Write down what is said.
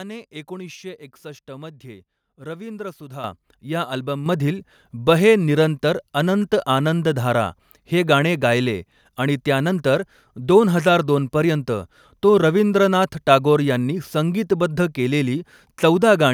त्याने एकोणीसशे एकसष्ट मध्ये 'रवींद्रसुधा' या अल्बममधील 'बहे निरंतर अनंत आनंदधारा' हे गाणे गायले आणि त्यानंतर दोन हजार दोन पर्यंत तो रवींद्रनाथ टागोर यांनी संगीतबद्ध केलेली चौदा